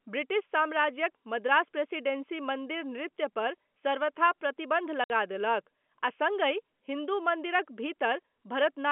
British साम्राज्यक Madras presidency मन्दिर नृत्य पर सर्वथा प्रतिबन्ध लगा देलक, आ सङ्गहि हिन्दू मन्दिरक भीतर